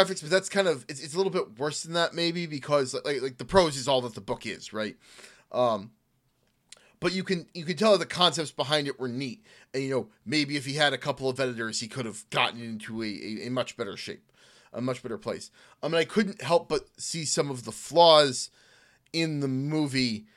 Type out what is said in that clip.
graphics, but that's kind of it's, it's a little bit worse than that maybe because like like the prose is all that the book is, right? Um, but you can you can tell that the concepts behind it were neat, and you know maybe if he had a couple of editors, he could have gotten into a, a, a much better shape, a much better place. I mean, I couldn't help but see some of the flaws in the movie